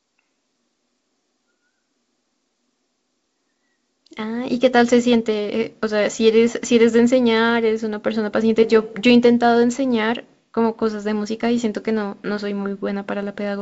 Ah, ¿y qué tal se siente? Eh, o sea, si eres, si eres de enseñar, eres una persona paciente. Yo, yo he intentado enseñar como cosas de música y siento que no, no soy muy buena para la pedagogía